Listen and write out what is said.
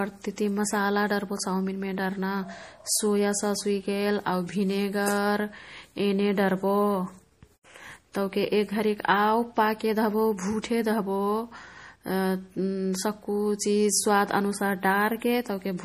उपरतिती मसाला डर्बो चाउमिनमे डर्ना सोयासस हुइगेल आऊ भिनेगर येने डर्बो। तौके एक्घरिक आऊ पाकेदहबो भुठेदहबो। सक्कुचिज स्वादअनुसार डारके तौके